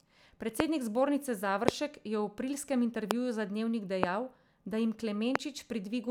Predsednik zbornice Završek je v aprilskem intervjuju za Dnevnik dejal, da jim Klemenčič pri dvigu